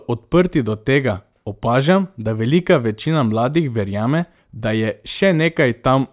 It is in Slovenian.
odprti do tega, opažam, da velika večina mladih verjame, da je še nekaj tam